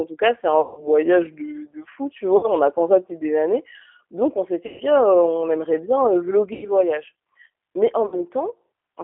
en tout cas, c'est un voyage de, de fou, tu vois, on attend ça depuis des années. Donc, on s'était dit, ah, on aimerait bien euh, vloguer voyage. Mais en même temps, on